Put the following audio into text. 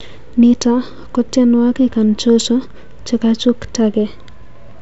Nito ko tyenwagik anchocho chekachuktake?